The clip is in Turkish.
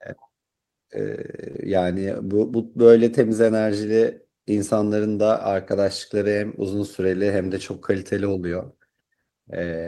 E, yani bu, bu böyle temiz enerjili insanların da arkadaşlıkları hem uzun süreli hem de çok kaliteli oluyor.